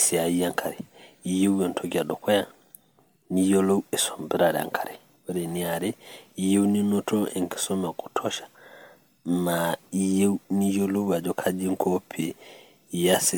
esiai enkai. niyieu entoki edukya, niyiolou aisombirare enkare, ore eniare niyieu ninoto enkisuma e kutossha, naa iyieu niyiolou ajo kaji inko pee ias